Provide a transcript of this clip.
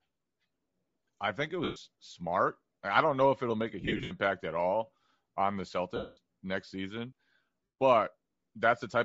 I think it was smart. I don't know if it'll make a huge impact at all on the Celtics next season, but that's the type